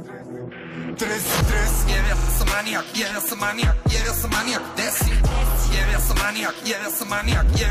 Tres, tres Jevja sam manijak, jevja sam manijak, jevja sam manijak, desi maniac, sam manijak, jevja sam manijak, jevja